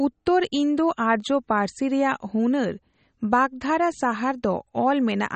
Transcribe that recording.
ᱩᱛᱛᱚᱨ ᱤᱱᱫᱳᱼᱟᱨᱡᱚ ᱯᱟᱹᱨᱥᱤ ᱨᱮᱭᱟᱜ ᱦᱩᱱᱟᱹᱨ ᱵᱟᱜᱫᱷᱟᱨᱟ ᱥᱟᱦᱟᱨ ᱫᱚ ᱚᱞ ᱢᱮᱱᱟᱜ